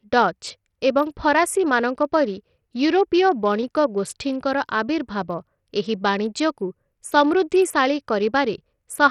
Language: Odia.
ଡ଼ଚ୍ ଏବଂ ଫରାସୀମାନଙ୍କ ପରି ୟୁରୋପୀୟ ବଣିକ ଗୋଷ୍ଠୀଙ୍କର ଆର୍ବିଭାବ ଏହି ବାଣିଜ୍ୟକୁ ସମୃଦ୍ଧିଶାଳୀ କରିବାରେ